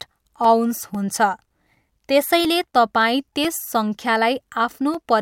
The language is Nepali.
अउन्स हुन्छ, त्यसैले तपाईँ त्यस सङ्ख्यालाई आफ्नो